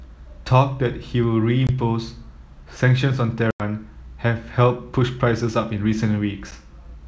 talk that he will reimpose sanctions on Tehran have helped push prices up in recent weeks